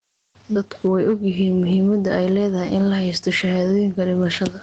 Dadku way ogyihiin muhiimadda ay leedahay in la haysto shahaadooyinka dhimashada.